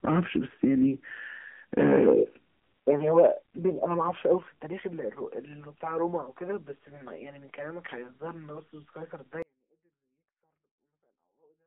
ما اعرفش بس يعني آه، يعني هو من انا ما اعرفش قوي في التاريخ اللي, اللي بتاع روما او كده بس من يعني من كلامك هيظهر ان اغسطس قيصر ده عقده